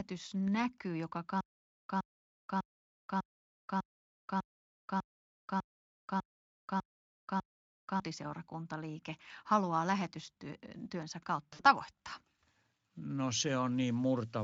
lähetys näkyy, joka kantaa kotiseurakuntaliike haluaa lähetystyönsä kautta tavoittaa? No se on niin murtava